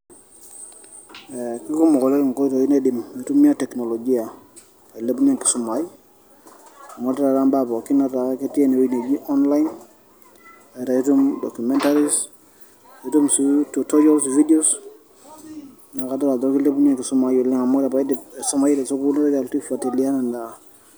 Ee ekumok naleng' enkoitoi niidim aitumiya tekinolojia ailepunyie enkisuma aii amu ore taata ibaa pookin ketii enewueji neji onlain, etaa etum documentaries nitum sii tutorial videos naa kadol ajo keilepunyie enkisuma aii oleng' amu paidip aisumayu te sukuul naitoki alotu aifuatilia Nena